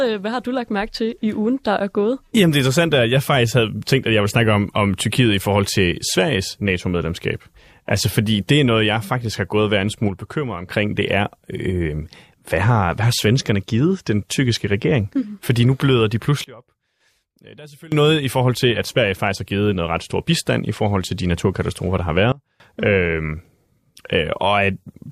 øh, hvad har du lagt mærke til i ugen, der er gået? Jamen det interessante er, at jeg faktisk havde tænkt, at jeg ville snakke om, om Tyrkiet i forhold til Sveriges NATO-medlemskab. Altså fordi det er noget, jeg faktisk har gået og været en smule bekymret omkring, det er... Øh, hvad har, hvad har svenskerne givet den tyrkiske regering? Mm. Fordi nu bløder de pludselig op. Øh, der er selvfølgelig noget i forhold til, at Sverige faktisk har givet noget ret stor bistand i forhold til de naturkatastrofer, der har været. Mm. Øhm, øh, og at